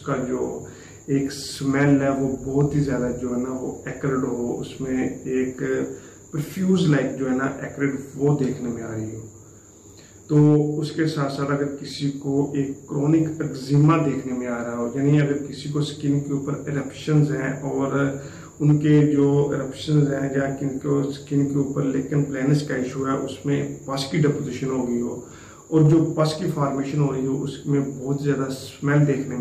जो एक स्मेल है वो बहुत ही ज़्यादा जो है ना वो एक्रेड हो उसमें एक परफ्यूज़ लाइक जो है ना एक्रेड वो देखने में आ रही हो तो उसके साथ साथ अगर किसी को एक क्रॉनिक एक्जिमा देखने में आ रहा हो यानी अगर किसी को स्किन के ऊपर एरप्शंस हैं और उनके जो एरप्शंस हैं या किनको स्किन के ऊपर लेकिन प्लेनस का इशू है उसमें पस की डिपोजिशन हो गई हो और जो पस की फार्मेशन हो रही हो उसमें बहुत ज़्यादा स्मेल देखने में